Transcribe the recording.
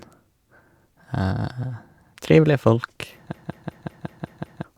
trivelige folk